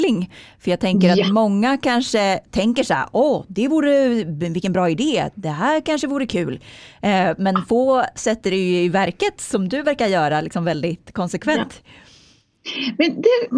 För jag tänker att många kanske tänker så här, åh, det vore, vilken bra idé, det här kanske vore kul. Eh, men få sätter det ju i verket som du verkar göra liksom väldigt konsekvent. Ja. Men det